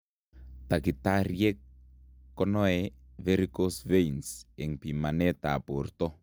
Dakitariek konoe varicose veins eng bimanet ab borto